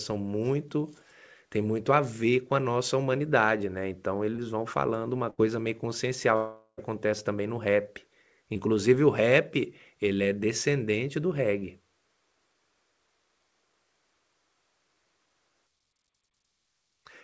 são muito tem muito a ver com a nossa humanidade, né? Então eles vão falando uma coisa meio consciencial, acontece também no rap. Inclusive o rap, ele é descendente do reggae.